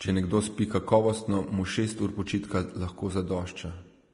Če nekdo spi kakovostno, mu šest ur počitka lahko zadošča.